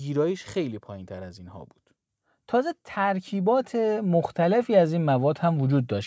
گیرایش خیلی پایین تر از اینها بود تازه ترکیبات مختلفی از این مواد هم وجود داشت